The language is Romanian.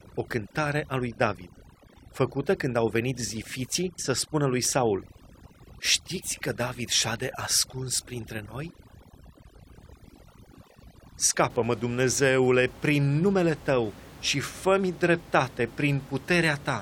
o cântare a lui David, făcută când au venit zifiții să spună lui Saul, Știți că David șade ascuns printre noi? Scapă-mă, Dumnezeule, prin numele Tău și fă mi dreptate prin puterea Ta!'